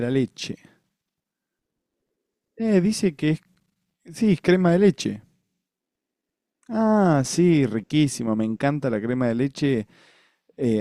la leche. Eh, dice que es... Sí, es crema de leche. Ah, sí, riquísimo. Me encanta la crema de leche. Eh,